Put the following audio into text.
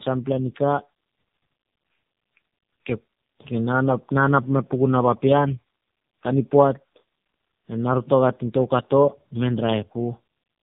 sampla nika ke- ke nana- nana me puna papean. Kani poat ne na ruut ogua tin toukato mei a raeh puh.